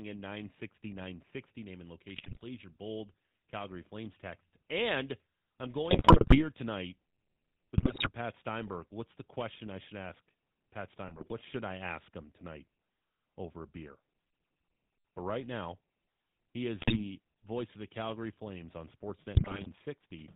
in 960, 960, name and location, please. Your bold Calgary Flames text. And I'm going for a beer tonight with Mr. Pat Steinberg. What's the question I should ask Pat Steinberg? What should I ask him tonight over a beer? But right now, he is the voice of the Calgary Flames on Sportsnet 960.